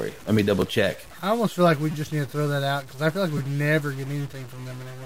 Let me double check. I almost feel like we just need to throw that out because I feel like we never get anything from them anymore.